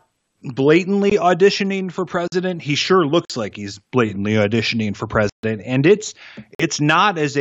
blatantly auditioning for president, he sure looks like he's blatantly auditioning for president and it's it's not as